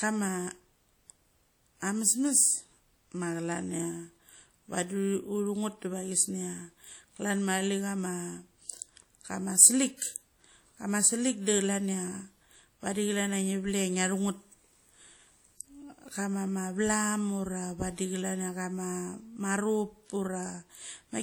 kama amesmes ma klan chia vadinnthu chia ngat diva chusnia klan mali kam, kama slik, ama slik de klan chia, vadi klan chia ngia chu ngat kama ma vlem ura vadi klan chia marup ura